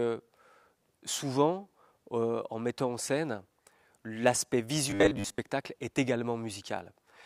que souvent, euh, en mettant en scène, l'aspect visuel du spectacle est également musical.